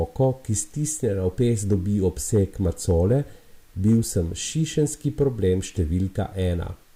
roko, ki stisnjena v pest dobi obseg macole: 'Bil sem šišenski problem številka ena.